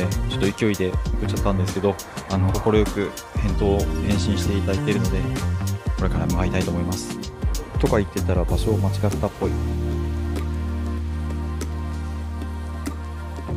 ちょっと勢いで送っちゃったんですけどあの快く返答を返信していただいているのでこれからも会いたいと思いますとか言ってたら場所を間違ったっぽい